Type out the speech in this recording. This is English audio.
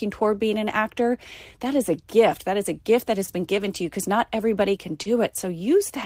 toward being an actor, that is a gift. That is a gift that has been given to you because not everybody can do it. So use that